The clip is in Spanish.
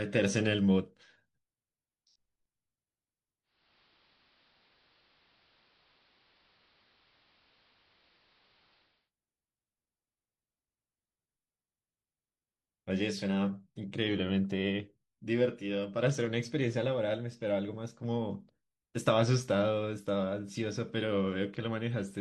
meterse en el mood. Oye, suena increíblemente divertido para hacer una experiencia laboral. Me esperaba algo más como... Estaba asustado, estaba ansioso, pero veo que lo manejaste